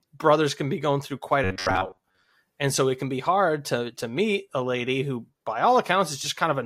Brothers can be going through quite a drought. And so it can be hard to to meet a lady who by all accounts is just kind of a